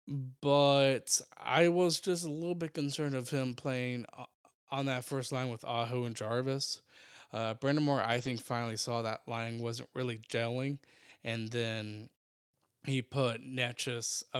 but I was just a little bit concerned of him playing uh, on that first line with Aho and Jarvis. Uh, Brind'Amour, I think, finally saw that line wasn't really gelling, and then he put Necas